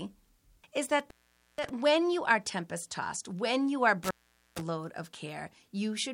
is that that when you are tempest tossed, when you are load of care, you should